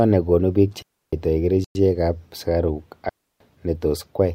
negonuu pik cheigoitoi kerichek ap sugaruk netus kwai